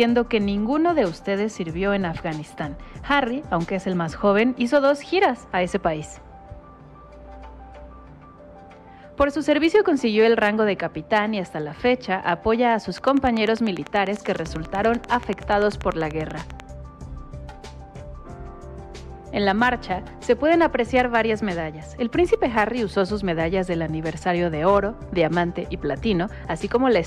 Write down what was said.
que ninguno de ustedes sirvió en Afganistán. Harry, aunque es el más joven, hizo dos giras a ese país. Por su servicio consiguió el rango de capitán y hasta la fecha apoya a sus compañeros militares que resultaron afectados por la guerra. En la marcha se pueden apreciar varias medallas. El príncipe Harry usó sus medallas del aniversario de oro, diamante y platino, así como la